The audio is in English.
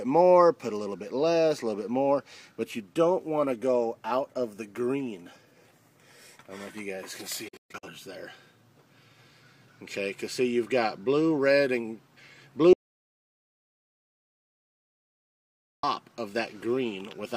more, put a little bit less, a little bit more, but you don't want to go out of the green. I don't know if you guys can see the colors there okay because see you've got blue red and blue top of that green without